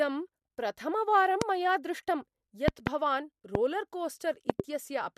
इदं प्रथमवारं मया दृष्टम् यत् भवान् रोलर्कोस्टर् इत्यस्य